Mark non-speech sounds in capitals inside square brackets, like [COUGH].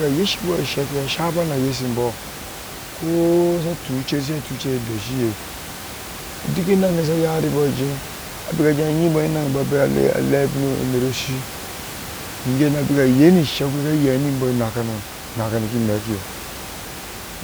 yeshebɔ ko sha tuicer she tucer adoshiye, idukke [UNINTELLIGIBLE] abino leroshi ingenak bika yeni shepwe ye keyeya ninbɔ inak hano inak hanoki mekiyo,